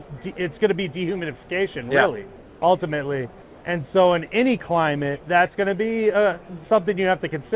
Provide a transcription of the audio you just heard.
it's going to be dehumidification, yeah. really, ultimately. And so in any climate, that's going to be uh, something you have to consider